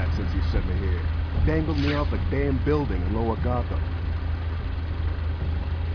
bat since you sent me here. Dangled me off a damn building in Lower Gotham.